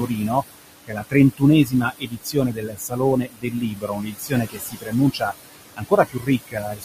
Torino, che è la 31esima edizione del Salone del Libro, un'edizione che si preannuncia ancora più ricca